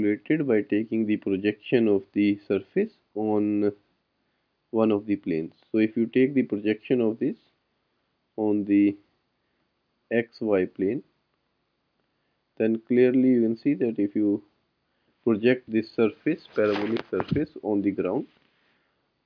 calculated by taking the projection of the surface on one of the planes so if you take the projection of this on the xy plane then clearly you can see that if you project this surface parabolic surface on the ground